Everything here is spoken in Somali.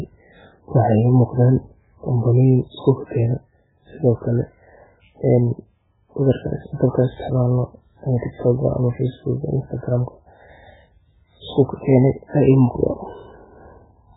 waiga muqda kabaniya lisku kakene, sithi o kale ehn watsup an istacmalno, Facebook game, Instagram ka, liskukakene aa I muqda.